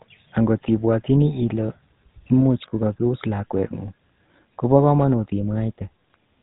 angot ibwotyini ile imuch kokakius lakwetngung, kobo kamanut imwaite